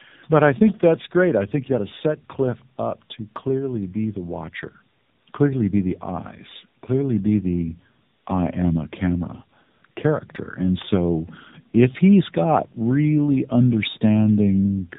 But I think that's great. I think you got to set Cliff up to clearly be the watcher, clearly be the eyes, clearly be the I am a camera character. And so if he's got really understanding,